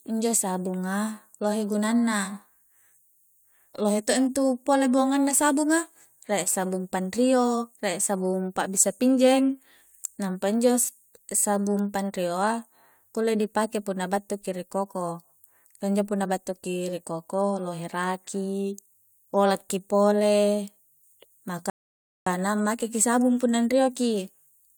Injo sabung a lohe gunanna lohe to intu pole buangang na sabunga rie sabung panrio rie sabung pa'bissa pinjeng nampa injo sa-sabung panrio a kulle di pake punna battu ki ri koko ka injo punna battu ki ri koko lohe rakii ola' ki pole makana make ki sabung punna anrio ki